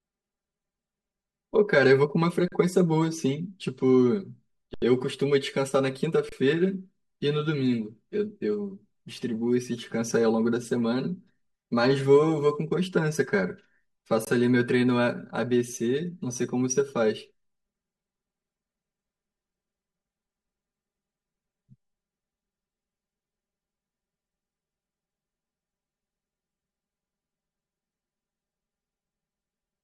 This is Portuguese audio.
Pô, cara, eu vou com uma frequência boa, assim. Tipo, eu costumo descansar na quinta-feira e no domingo. Eu, eu distribuo esse descanso aí ao longo da semana, mas vou, vou com constância, cara. Faço ali meu treino A- ABC, não sei como você faz.